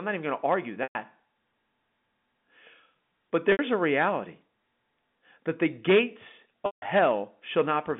I'm not even going to argue that. But there's a reality that the gates hell shall not prevail